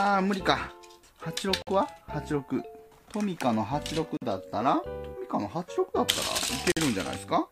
あ、無理か。86は ?86。トミカの86だったら、トミカの86だったらいけるんじゃないですか